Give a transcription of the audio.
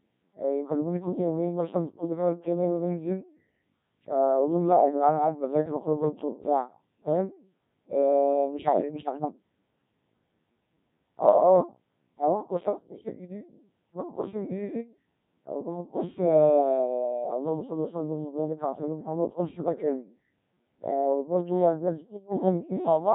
آه، يكلموني كل يومين مثلا كل ثلاث ايام يلا ننزل آه، اقول لهم لا يا جدعان قاعد بذاكر اخرجوا انتوا وبتاع فاهم آه، مش عايز مش ع- ما- اه اه انا باخد كورسات كورس انجليزي باخد كورس انجليزي او باخد كورس آه، اللهم صل وسلم وبارك على سيدنا محمد كورس باك اند آه وبرضو يعني داس فيهم هما الاتنين مع